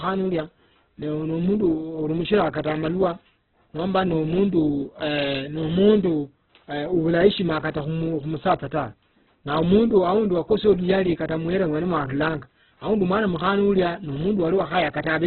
mukhana no amundu animishila kata amalwa nombano umondu abula kata heshima khumusasha tawe. Nomundu aundi yakhosia luyali kata munia inyene ya anilanga aundi mwana mkhana ulya nomundu yakhuya kata